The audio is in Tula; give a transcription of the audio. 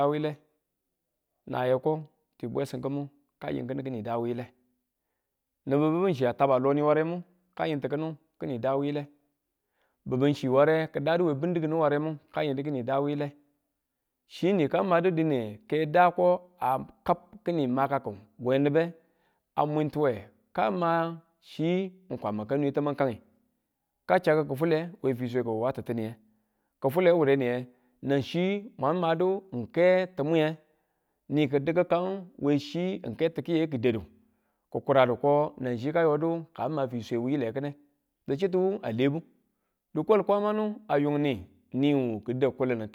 wuyile, nayeko n ti bwesim ki̱mi ka yindu kini daa wuyile, nibubu chi a taba loni ware ka yintu kinu kinin daa wuyile bundidu chi ware kị daduwe bundidu kini waremu ka yidu kini daa wuyile, chi ni kamadu dine ke daako akab kini makaku we nibe a mwintuwe ka ma chi Kwama kanwe tamange ka chakiki̱ fule we fwi sweko wa ti̱ttiye ki̱ fule wureniye nan chi mwang madu n ke ti̱mwiye ni ki̱ti̱ki kaang n ke ti̱kiye ki da̱du ki̱kuradu ko nang chi kanyodu kama fiswe wuyile kinne ki̱chituwu alebu dikwal kwamanu a yung ni, niwu kidau kulinu n